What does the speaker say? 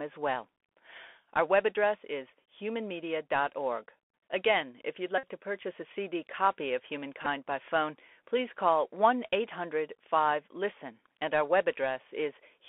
as well. Our web address is humanmedia.org. Again, if you'd like to purchase a CD copy of Humankind by phone, please call 1 800 5 LISTEN, and our web address is